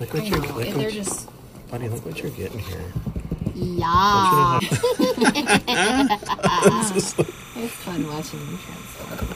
look what you're look and they're just... Buddy, look what you're getting here. Yeah. it's, like... it's fun watching him transform.